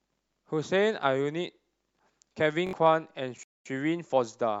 Hussein Aljunied Kevin Kwan and Shirin Fozdar